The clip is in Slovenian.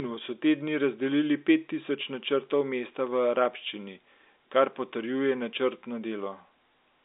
so te dni razdelili pet tisoč načrtov mesta v arabščini, kar potrjuje načrtno delo.